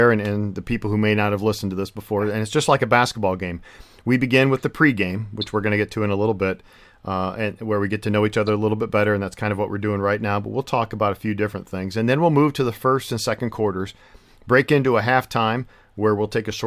and, and the people who may not have listened to this before. And it's just like a basketball game. We begin with the pregame, which we're going to get to in a little bit, uh, and where we get to know each other a little bit better, and that's kind of what we're doing right now. But we'll talk about a few different things, and then we'll move to the first and second quarters, break into a halftime, where we'll take a short